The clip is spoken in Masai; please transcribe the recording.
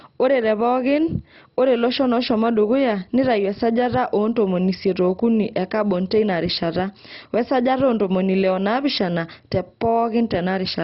Ore te pookin, ore loshon ooshomo dukuya neitayu esajata oo ntomoni isiet ookuni e kabon teinarishata, wesajata oontomoni ile onaapishan tepookin tena rishata.